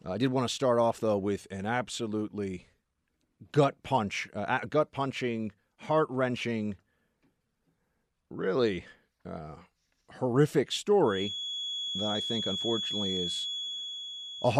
I did want to start off though with an absolutely gut punch, uh, gut punching, heart wrenching, really uh, horrific story that I think unfortunately is a